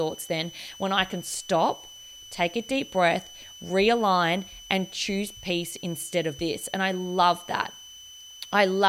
thoughts then when i can stop take a deep breath realign and choose peace instead of this and i love that I love